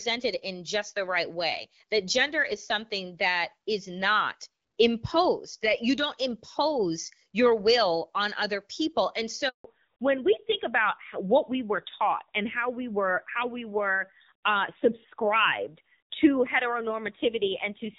presented in just the right way. That gender is something that is not imposed, that you don't impose your will on other people. And so when we think about what we were taught and how we were how we were uh, subscribed to heteronormativity and to